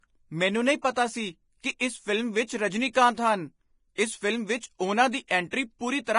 ਮੈਨੂੰ ਨਹੀਂ ਪਤਾ ਸੀ ਕਿ ਇਸ ਫ਼ਿਲਮ ਵਿੱਚ ਰਜਨੀਕਾਂਤ ਹਨ। ਇਸ ਫ਼ਿਲਮ ਵਿੱਚ ਉਨ੍ਹਾਂ ਦੀ ਐਂਟਰੀ ਪੂਰੀ ਤਰ੍ਹਾਂ